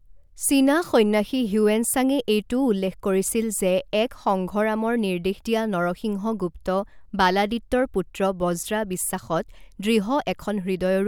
চীনা সন্ন্যাসী হিউৱেন চাঙে এইটোও উল্লেখ কৰিছিল যে এক সংঘৰামৰ নিৰ্দেশ দিয়া নৰসিংহ গুপ্ত বালাদিত্যৰ পুত্ৰ বজ্ৰা বিশ্বাসত দৃঢ় এখন হৃদয়ৰো